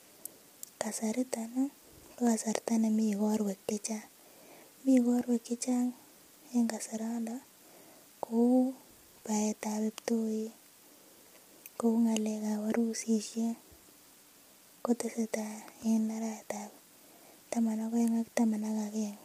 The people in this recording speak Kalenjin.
kasariton ih ko kasarta nemii igorwek chechang. Mi igorwek chechang eng kasarando kou baetab kiptoik kou ng'alek ab arusisiek kotesetai en arawet ab taman ak oeng ak taman ak agenge